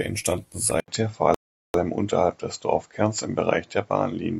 entstanden seither vor allem unterhalb des Dorfkerns im Bereich der Bahnlinien.